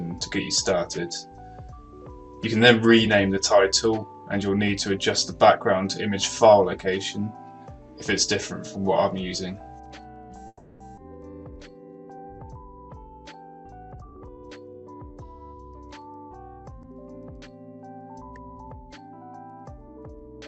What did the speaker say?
to get you started. You can then rename the title and you'll need to adjust the background image file location if it's different from what I'm using.